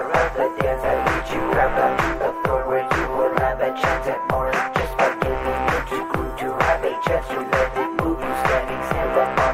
of the dance. I need you from the, the floor where you will have a chance at more just by giving you to groove to have a chance to let it move you standing still up on